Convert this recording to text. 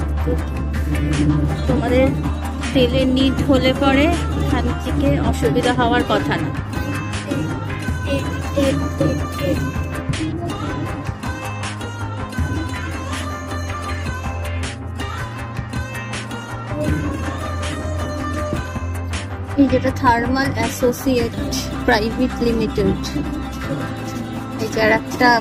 তোমাদের তেলের নিট হলে পরে এখান থেকে অসুবিধা হওয়ার কথা না যেটা থার্মাল অ্যাসোসিয়েট প্রাইভেট লিমিটেড এটার একটা